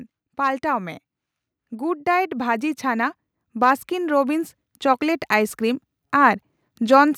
ᱯᱟᱞᱴᱟᱣ ᱢᱮ ᱜᱩᱰᱰᱟᱭᱮᱴ ᱵᱷᱟᱹᱡᱤ ᱪᱷᱟᱱᱟ, ᱵᱟᱥᱠᱤᱱ ᱨᱚᱵᱵᱤᱱᱥ ᱪᱚᱠᱞᱮᱴ ᱟᱭᱥᱠᱨᱤᱢ ᱟᱨ ᱡᱮᱱᱥᱚᱱᱥ